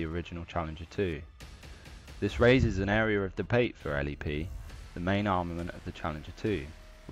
original Challenger 2. This raises an area of debate for LEP, the main armament of the Challenger 2,